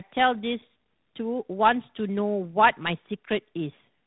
tell this to wants to know what my secret is